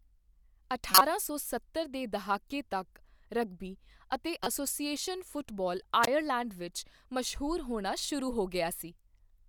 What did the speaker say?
ਅਠਾਰਾਂ ਸੌ ਸੱਤਰ ਦੇ ਦਹਾਕੇ ਤੱਕ ਰਗਬੀ ਅਤੇ ਐਸੋਸੀਏਸ਼ਨ ਫੁੱਟਬਾਲ ਆਇਰਲੈਂਡ ਵਿੱਚ ਮਸ਼ਹੂਰ ਹੋਣਾ ਸ਼ੁਰੂ ਹੋ ਗਿਆ ਸੀ।